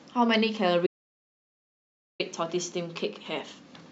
how many calories red tortoise steamed cake have